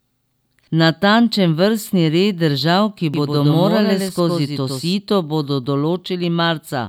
Natančen vrstni red držav, ki bodo morale skozi to sito, bodo določili marca.